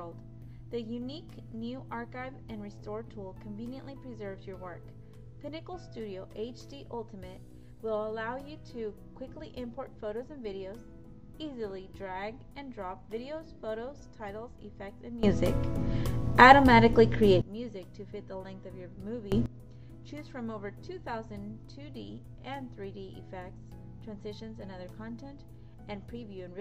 world. The unique new Archive and Restore tool conveniently preserves your work. Pinnacle Studio HD Ultimate will allow you to quickly import photos and videos, easily drag and drop videos, photos, titles, effects, and music, automatically create music to fit the length of your movie, choose from over 2,000 2D and 3D effects, transitions, and other content, and preview in